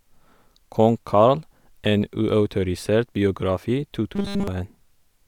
"Kong Carl, en uautorisert biografi", 2001.